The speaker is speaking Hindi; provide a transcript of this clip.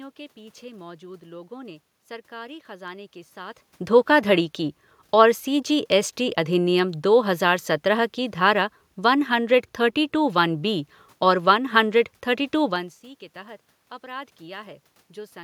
के पीछे मौजूद लोगों ने सरकारी खजाने के साथ धोखाधड़ी की और सीजीएसटी अधिनियम दो हजार सत्रह की धारा one hundred thirty two one B और one hundred thirty two one C के तहत अपराध किया है, जो